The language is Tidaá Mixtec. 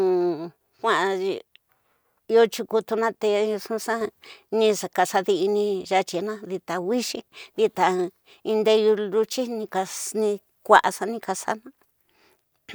knuu iyo tyiku tunu nxu xa in nka xadi ninu yatyi, dita wixi dita in ndeyu tiyí ni kusa xa nika xa'anu.